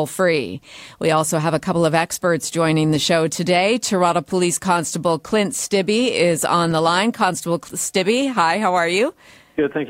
free. We also have a couple of experts joining the show today. Toronto Police Constable Clint Stibbe is on the line. Constable Stibbe, hi, how are you? Good, thank